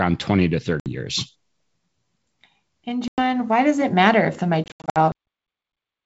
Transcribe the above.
around 20 to 30 years. And, John, why does it matter if the mitral valve